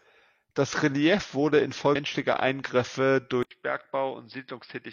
Das Relief wurde infolge menschlicher Eingriffe durch Bergbau und Siedlungstätigkeit